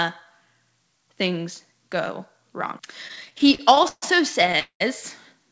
things go wrong. He also says